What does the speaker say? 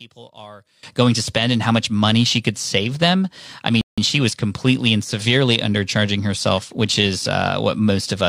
people are going to spend and how much money she could save them. I mean, she was completely and severely undercharging herself yourself, which is uh, what most of